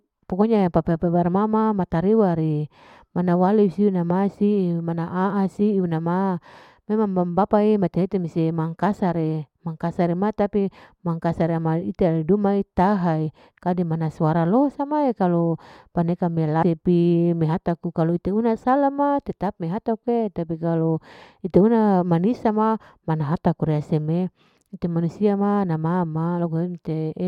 pokonya papea papea mama matariware, mana wale siu nama siu mana aa. siu nama mam bapa'e mane hete mese mangkasare, mangkasare mattaapi, mangkasare ale duma pi tahai'e dimana suara lenso ma tahai e, kade mane suara lohor sae paneka melase hihi, melase pi mehata mete kauna, sala ma tetap mehatu manusang ma takura seme manusia ma nama ma, laku hete